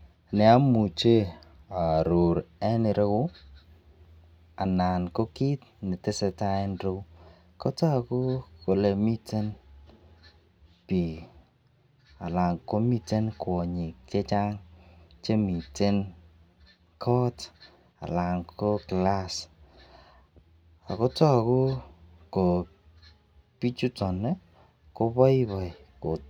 neamuche aror en ireyu anan ko kit netesetai en ireyu kotagu Kole miten bik anan komiten kwanyik chechang Chemiten anan ko class akotagu Kole bichuton kobaibaibkot